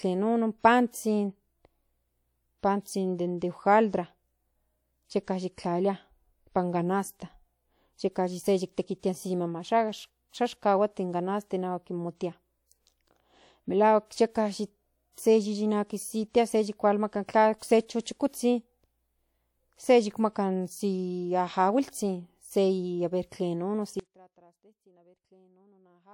tlen no no panzhin den de hojaldra yeka yi tlalilia nipan ganasta yeka yi de tikitia ni maman shiakan shia kahuati in ganasta inahuka in no tia melahuak yeka se yi hualmaka intla se chukozhizhin se yikmaka se yi juahuilzhin se i aver tlen nonno se majahuil